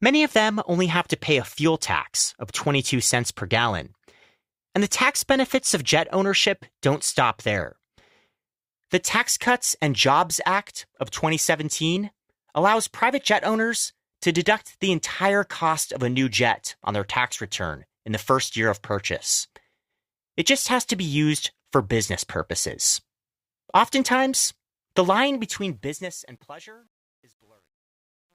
Many of them only have to pay a fuel tax of 22 cents per gallon. And the tax benefits of jet ownership don't stop there. The Tax Cuts and Jobs Act of 2017 allows private jet owners to deduct the entire cost of a new jet on their tax return in the first year of purchase. It just has to be used for business purposes. Oftentimes, the line between business and pleasure is blurry you